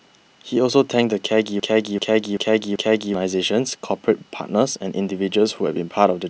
he also thanked the caregivers organisations corporate partners and individuals who have been part of the